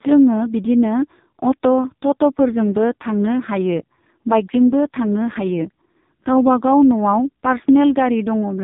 जोङो बिदिनो अट', टट'फोरजोंबो थांनो हायो, बाइकजोंबो थांनो हायो, गावबागाव न'आव पार्सनेल गारि दङब्ला,